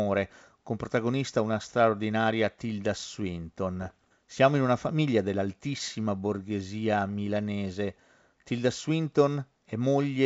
l'amore, con protagonista una straordinaria Tilda Swinton. Siamo in una famiglia dell'altissima borghesia milanese. Tilda Swinton è moglie